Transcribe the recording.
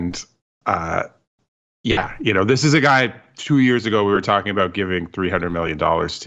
uh, yeah, you know, this is a guy two years ago we were talking about giving three hundred million dollars